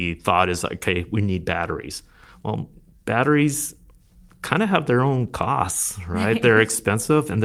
the thought is, okay, we need batteries. Well, batteries kind of have their own costs, right? They're expensive and